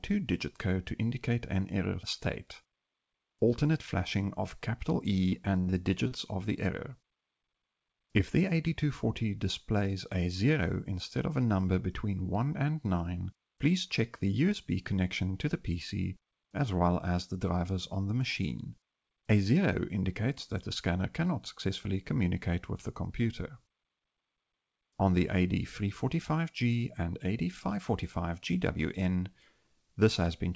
two digit code to indicate an error state. Alternate flashing of capital E and the digits of the error. If the AD240 displays a 0 instead of a number between 1 and 9, please check the USB connection to the PC as well as the drivers on the machine. A 0 indicates that the scanner cannot successfully communicate with the computer. On the AD345G and AD545GWN, this has been